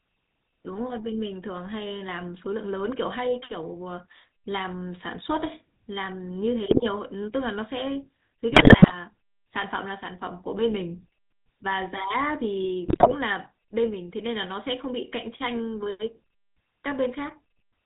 đúng rồi bên mình thường hay làm số lượng lớn kiểu hay kiểu ờ, làm sản xuất ấy làm như thế nhiều tức là nó sẽ thứ nhất là sản phẩm là sản phẩm của bên mình và giá thì cũng là bên mình thế nên là nó sẽ không bị cạnh tranh với các bên khác